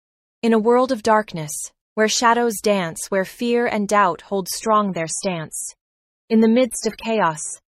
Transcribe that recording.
In a world of darkness, where shadows dance, where fear and doubt hold strong their stance. In the midst of chaos,